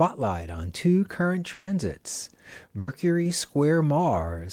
spotlight on two current transits Mercury square Mars